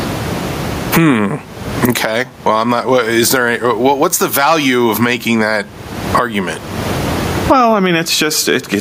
Hmm. Okay. Well, I'm not. What, is there? Any, what's the value of making that argument? Well, I mean, it's just it gets